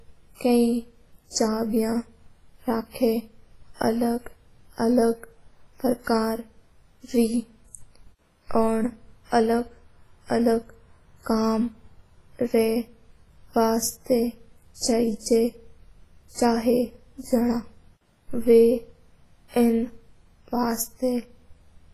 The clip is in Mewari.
गनी चाब्या सता रख्या करा हा और हर अक चाबी अलग अलग काम वास्ता चीज़ा